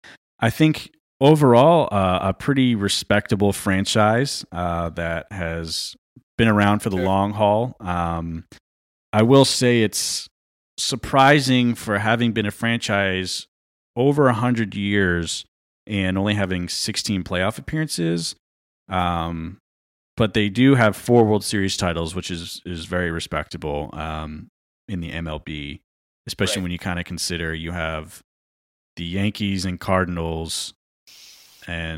I think overall, uh, a pretty respectable franchise uh, that has been around for the long haul. Um, I will say it's surprising for having been a franchise over 100 years and only having 16 playoff appearances. Um, but they do have four World Series titles, which is is very respectable um, in the MLB, especially right. when you kind of consider you have the Yankees and Cardinals and